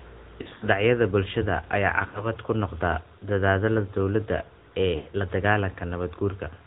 Isku dhacyada bulshada ayaa ku noqda dadaallada dowladda ee la dagaalanka nabaad guurka.